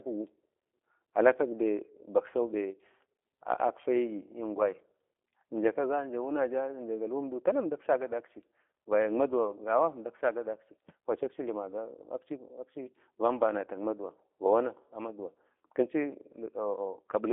kugu, alaka febaksau be atfayin gwagi, ja kaza, jak wu'ya ja dik galwondau pira əmdaksaga daksi vayak maduwa gawa əmdaksaga daksi kwachi aksiran əmbanataga va wana a maduwa kinchi kabili